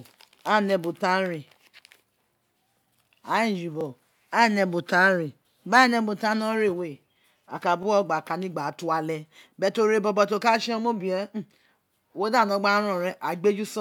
aghan ee ne bo tangha re, aghan ee jubogho aghan ee ne ubo ubo taghan aghan ee ne bo tangha re, aghan ee jubogho aghan ee ne ubo taghan ne baghan ee ne bo tanghan no ne we a ka buwo gba kani gba ra to ale but ore bobo ti o ka tson mo bie woda wino gba ren re, a gbe eju